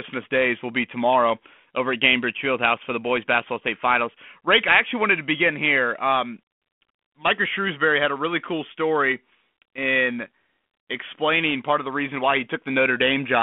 Christmas days will be tomorrow over at Gainbridge Fieldhouse for the boys basketball state finals. Rake, I actually wanted to begin here. Um, Micah Shrewsberry had a really cool story in explaining part of the reason why he took the Notre Dame job.